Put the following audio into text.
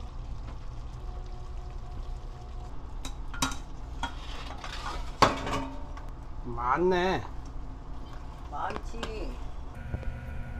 많네 많지